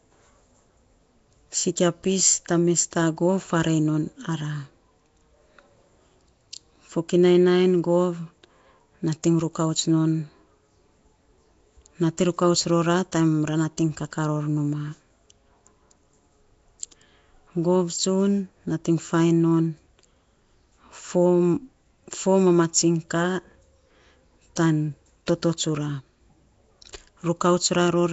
Sikia pis ta mes ta gov faarei non ara fokinai nainy gov nating, rukauts non nating rukauts non ara. Taim ra nating kaka ror numaa gov tsun nating fan non fo mamatsiny kaa tan toto tsura, rukauts varroa